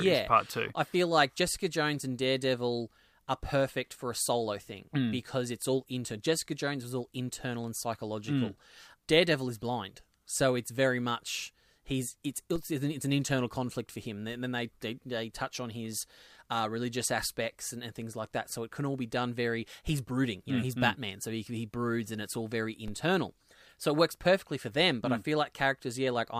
yeah. part two. I feel like Jessica Jones and Daredevil are perfect for a solo thing mm. because it's all inter. Jessica Jones was all internal and psychological. Mm. Daredevil is blind, so it's very much he's it's it's, it's an internal conflict for him. And then they they, they touch on his uh, religious aspects and, and, things like that. So it can all be done very. He's brooding, you know. Mm-hmm. He's Batman, so he he broods, and it's all very internal. So it works perfectly for them. But mm. I feel like characters, yeah, like